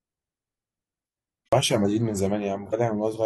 بعشق مدريد من زمان يا عم بتفرج عليها من وأنا